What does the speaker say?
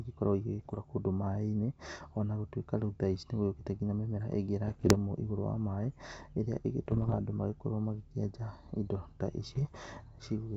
igĩkoragwo ĩgĩgĩkũra kũndũ ta maĩ-inĩ. Onagũtuĩka rĩu tha ici nĩgũgĩũkĩte nginya mĩmera ingĩ ĩrakĩrĩmwo igũrũ wa maĩ. Ĩrĩa ĩgĩtũmaga andũ magĩkorwo magĩkĩenja indo ta ici, cigũgĩtwo